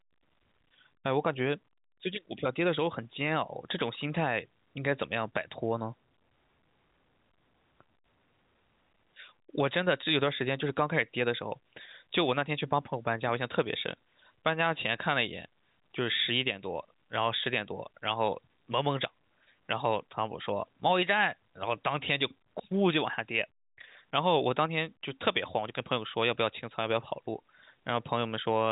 哎，我感觉最近股票跌的时候很煎熬，这种心态应该怎么样摆脱呢？我真的这有段时间就是刚开始跌的时候，就我那天去帮朋友搬家，我印象特别深。搬家前看了一眼，就是十一点多，然后十点多，然后猛猛涨，然后汤姆说贸易战，然后当天就哭就往下跌，然后我当天就特别慌，我就跟朋友说要不要清仓，要不要跑路。然后朋友们说